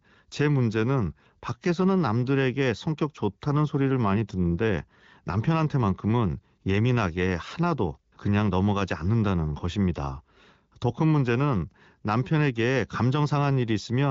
제 문제는 밖에서는 남들에게 성격 좋다는 소리를 많이 듣는데 남편한테만큼은 예민하게 하나도 그냥 넘어가지 않는다는 것입니다. 더 큰 문제는 남편에게 감정 상한 일이 있으면